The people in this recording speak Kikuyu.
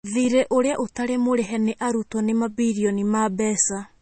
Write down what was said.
Thiirĩ ũrĩa ũtari mũrihe nĩ arutwo nĩ mambirioni ma mbeca